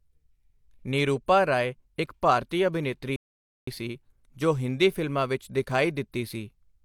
ਨਿਰੂਪਾ ਰਾਏ ਇੱਕ ਭਾਰਤੀ ਅਭਿਨੇਤਰੀ ਸੀ ਜੋ ਹਿੰਦੀ ਫਿਲਮਾਂ ਵਿੱਚ ਦਿਖਾਈ ਦਿੱਤੀ ਸੀ।